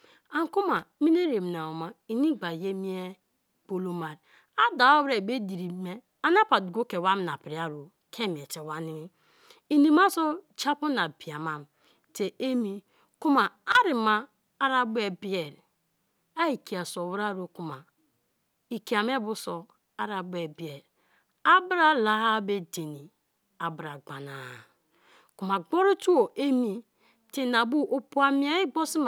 An kuma me eremña wo me ma inim-gba ye mie gbolo ma-i a dawo were be diri me ani-pa duka ke wamna pri-o ke miete ea nimi ini ma so ja-apu na biamam te emi kuma arima a ri bu bia, a ikia so weri o kuma ikia me buso aribubia; aba la-a me deni abra gbana-a kma gbori tuo emi te ina bu opumieai gbosima